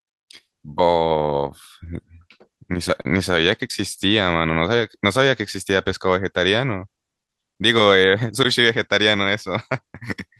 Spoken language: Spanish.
Bof, ni, sa- ni sabía que existía, mano. No sabía, no sabía que existía pescado vegetariano. Digo, eh, sushi vegetariano, eso.